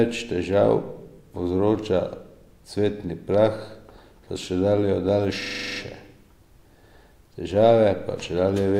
težav povzroča cvetni prah, so čedalje daljše, težave pa čedalje